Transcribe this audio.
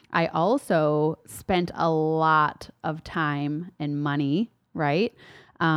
I also spent a lot of time and money, right?